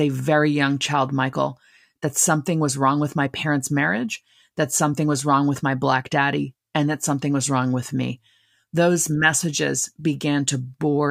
a very young child, Michael, that something was wrong with my parents' marriage, that something was wrong with my black daddy, and that something was wrong with me. Those messages began to bore